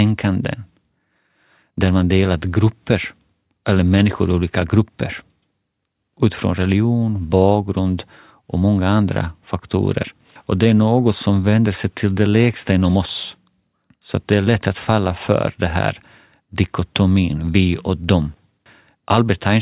de-tänkanden där man delat grupper, eller människor i olika grupper utifrån religion, bakgrund och många andra faktorer. Och det är något som vänder sig till det lägsta inom oss. Så att det är lätt att falla för det här dikotomin, vi och dem. Albert